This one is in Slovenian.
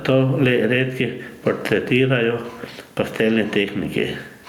Zato le redki portretirajo v pastelni tehniki.